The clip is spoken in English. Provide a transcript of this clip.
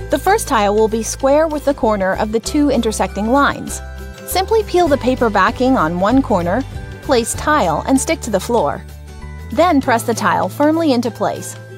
The first tile will be square with the corner of the two intersecting lines. Simply peel the paper backing on one corner, place tile and stick to the floor. Then press the tile firmly into place.